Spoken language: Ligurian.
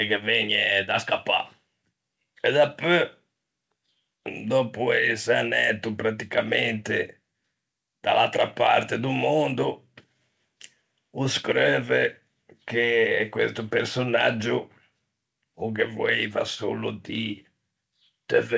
ghe vëgne da scappâ, e dapeu, dòppo ëse anæto pratticamente da l'atra parte do mondo, o screuve che questo personaggio o ghe voeiva solo dî "te